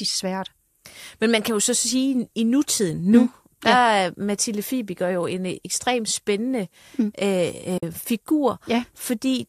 svært. Men man kan jo så sige, at i nutiden, nu, mm. Der ja. er Mathilde Fibiger jo en øh, ekstremt spændende mm. øh, øh, figur, ja. fordi